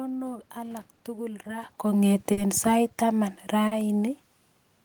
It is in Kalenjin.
baruonok alak tugul raa kongeten saait taman raini